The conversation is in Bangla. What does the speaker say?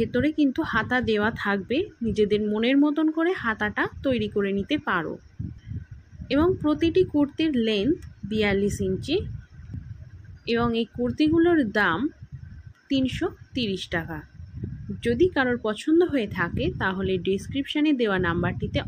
ভেতরে কিন্তু হাতা দেওয়া থাকবে নিজেদের মনের মতন করে হাতাটা তৈরি করে নিতে পারো এবং প্রতিটি কুর্তির লেন্থ বিয়াল্লিশ ইঞ্চি এবং এই কুর্তিগুলোর দাম তিনশো টাকা যদি কারোর পছন্দ হয়ে থাকে তাহলে ডিসক্রিপশানে দেওয়া নাম্বারটিতে